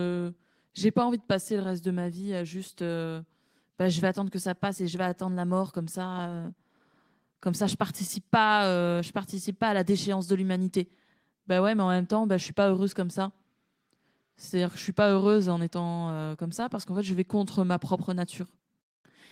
n'ai pas envie de passer le reste de ma vie à juste euh, bah, je vais attendre que ça passe et je vais attendre la mort comme ça. Comme ça, je participe pas, euh, je participe pas à la déchéance de l'humanité. Bah ouais, mais en même temps, je ben, je suis pas heureuse comme ça. C'est-à-dire que je suis pas heureuse en étant euh, comme ça parce qu'en fait, je vais contre ma propre nature.